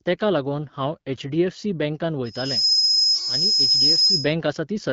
तेका लागोन हांव एच.डी.एफ.सी. बँकान वयतलें आनी एच.डी.एफ.सी. बँक आसा ती